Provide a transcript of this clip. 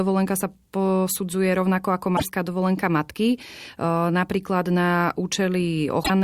dovolenka sa posudzuje rovnako ako materská dovolenka matky, napríklad na účely ochrannej